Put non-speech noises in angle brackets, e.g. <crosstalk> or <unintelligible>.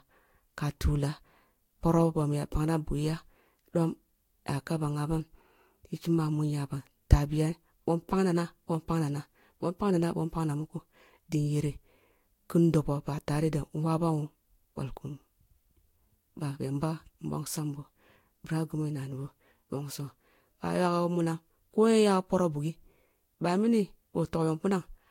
ka twa poro mu ъana pagha bughi ya dom aya ba ngha bam hikima mu nya ba fah biya ъa npa nana-ъa pag-ъa npag nana ъa npag ba muko din dobo ba tare da nwabawun ъal kun ba yamba nbongsam boh bira ghi mu ngha ni boh bongso <unintelligible> munam ko yen ya woh poroh buhi ъa mini woh tog bam npunang